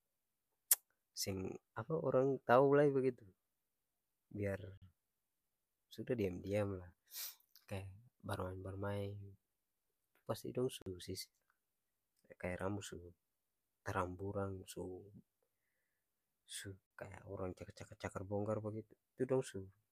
orang tau lai bagitu biar suda diam-diam la kaya barmaeng-barmaeng pasti dong sisir kaya rambu su taramburang su su-kaya orang cakar cakar-cakar bongkar bagitu tu dong su